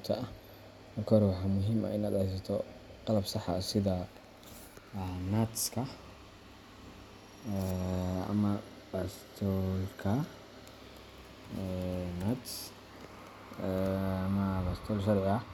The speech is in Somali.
ah. Marka hore, waa muhiim in aad haysato qalab sax ah sida nuts ama bastoolad sharci ah,